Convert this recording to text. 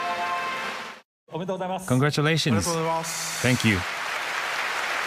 Congratulations. Thank you.